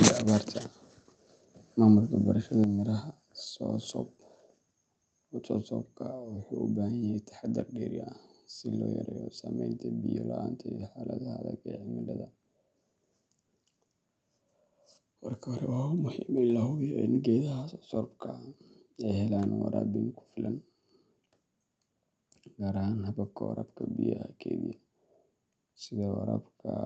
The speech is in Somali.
abaarta, maamulka beerashada miraha soursopka wuxuu u baahan yahay taxaddar dheeri ah si loo yareeyo saameynta biyo la’aanta iyo xaaladaha adag ee cimilada. Marka hore, waa muhiim in la hubiyo in geedaha soursopka ay helaan waraabin ku filan, gaar ahaan hababka waraabka biyaha keydiya sida waraabka